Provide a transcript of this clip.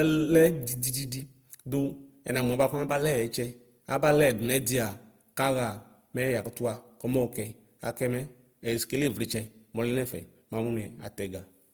alɛ dididi dʋ ɛma mʋ alɛ ɔmabalɛyɛ ɛtsɛ alɛyɛ dʋnɛdia axa mɛ yaxa yakʋtʋxa kʋmɔkɛ atɛ mɛ ekele wlitsɛ mɔlɛ nɛfɛ memʋ atɛga.